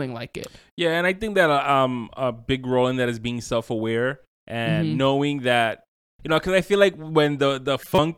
like it yeah and i think that uh, um a big role in that is being self-aware and mm-hmm. knowing that you know because i feel like when the the funk